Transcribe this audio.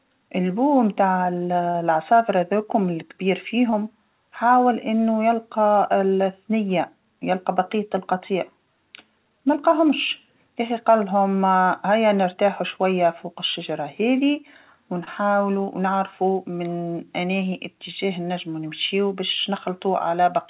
البوم متاع ال- العصافر هاذوكم الكبير فيهم حاول أنو يلقى ال-الثنيه، يلقى بقية القطيع، ملقاهومش، يخي قالهم هيا نرتاحو شويه فوق الشجره هاذي ونحاولو نعرفو من أن هي اتجاه نجمو نمشيو باش نخلطو على بقية